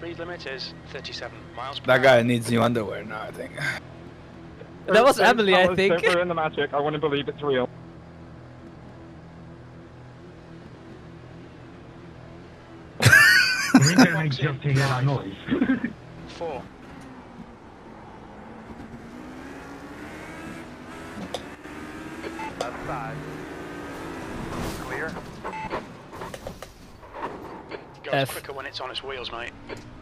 speed limit is 37 miles That guy needs new underwear now, I think. That was Emily, I think. in the magic. I want to believe it's real. Ringo makes just hear that noise. Four. Five. Clear. Goes quicker when it's on its wheels, mate.